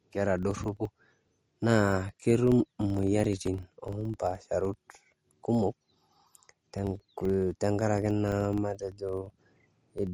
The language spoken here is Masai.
nkera dorropu naa ketum imoyiaritin oompaasharoto kumok tenkaraki naa matejo